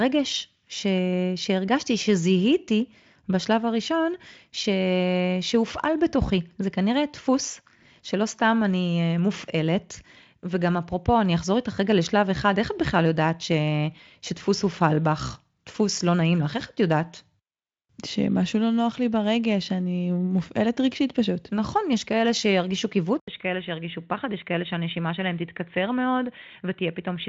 ברגש ש... שהרגשתי, שזיהיתי בשלב הראשון, ש... שהופעל בתוכי. זה כנראה דפוס, שלא סתם אני אה, מופעלת. וגם אפרופו, אני אחזור איתך רגע לשלב אחד, איך את בכלל יודעת ש... שדפוס הופעל בך? דפוס לא נעים לך, איך את יודעת? שמשהו לא נוח לי ברגש, אני מופעלת רגשית פשוט. נכון, יש כאלה שירגישו קיבוץ, יש כאלה שירגישו פחד, יש כאלה שהנשימה שלהם תתקצר מאוד, ותהיה פתאום